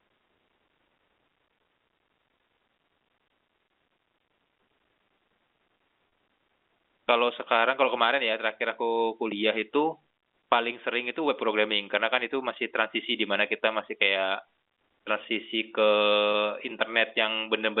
Kalau sekarang, kalau kemarin ya, terakhir aku kuliah itu paling sering itu web programming karena kan itu masih transisi di mana kita masih kayak transisi ke internet yang bener-bener